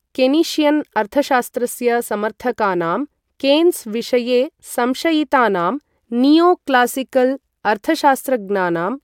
Keynesian अर्थशास्त्रस्य समर्थकानां, Keynes विषये संशयितानां नियो क्लासिकल् अर्थशास्त्रज्ञानां